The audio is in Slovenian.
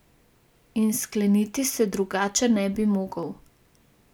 In skleniti se drugače ne bi mogel.